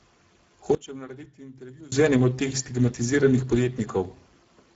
Hočem narediti intervju z enim od teh stigmatiziranih podjetnikov!